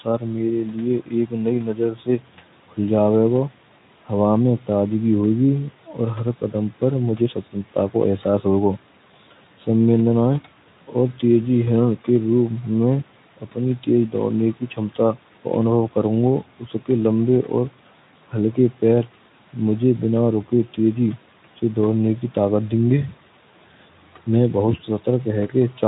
mere liye ek nayi najar se khul javego. Hawa mein tajgi hogi hogi aur har kadam per mujhe swatantrato ko ehsas hoga savendnaye aur teji hiran ke roop main apni tej daudne ki kshamta ko anubhav karunga. Uske lambe aur halke pair mujhe bina ruke teji se daudne ki takat denge. Main bahut satk hai ki